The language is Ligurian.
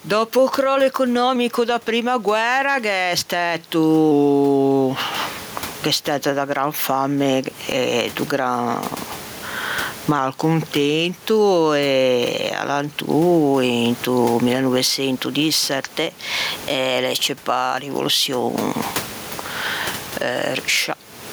Dòppo o cròllo econòmico da primma guæra gh'é stæto da gran famme e do malcontento e alantô into milleneuveçentodïsette l'é scceuppâ a rivoluçion ruscia.